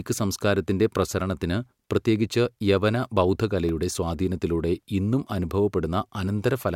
Greek സംസ്കാരത്തിൻ്റെ പ്രസരണത്തിന്, പ്രത്യേകിച്ച് യവന, ബൗദ്ധകലയുടെ സ്വാധീനത്തിലൂടെ ഇന്നും അനുഭവപ്പെടുന്ന അനന്തരഫലങ്ങളുണ്ട്.